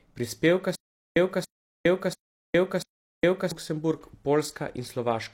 Prispevke Luksemburg, Poljska in Slovaška.